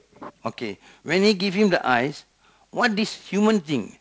okay when he give him the eyes what this human think